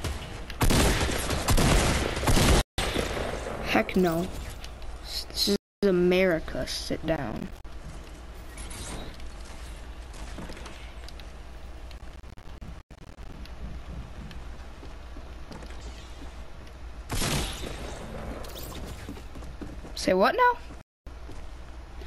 Heck no. This is America. Sit down. Say what now?